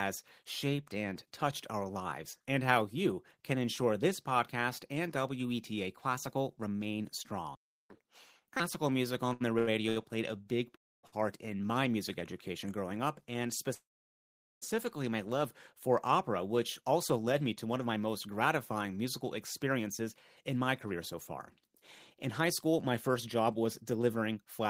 has shaped and touched our lives, and how you can ensure this podcast and WETA Classical remain strong. Classical music on the radio played a big part in my music education growing up, and specifically my love for opera, which also led me to one of my most gratifying musical experiences in my career so far. In high school, my first job was delivering